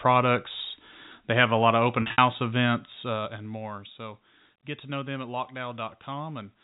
products. They have a lot of open house events uh, and more. So get to know them at lockdowel.com. And